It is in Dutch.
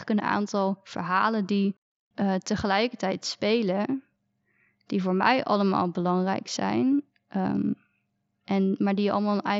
een aantal verhalen die eh, tegelijkertijd spelen, die voor mij allemaal belangrijk zijn, ehm, en, maar die allemaal een eigen